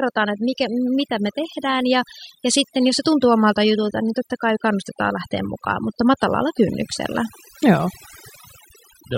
kerrotaan, että mikä, mitä me tehdään ja, ja sitten jos se tuntuu omalta jutulta, niin totta kai kannustetaan lähteä mukaan, mutta matalalla kynnyksellä. Joo,